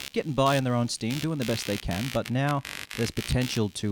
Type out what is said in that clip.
getting by on their own steam, doing the best they can, but now there's potential to